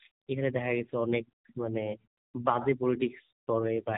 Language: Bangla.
এখানে দেখা গেছে অনেক মানে বাজে পলিটিক্স করে বা